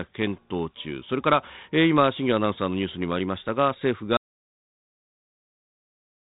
検討中それから、えー、今新庄アナウンサーのニュースにもありましたが政府が